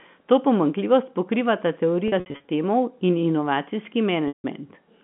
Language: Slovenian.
To pomanjkljivost pokrivata teorija sistemov in inovacijski menedžment.